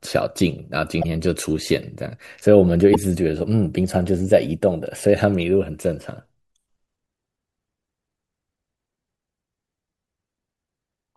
小径，然后今天就出现这样，所以我们就一直觉得说，嗯，冰川就是在移动的，所以他迷路很正常。